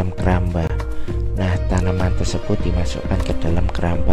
keramba Nah, tanaman tersebut dimasukkan ke dalam keramba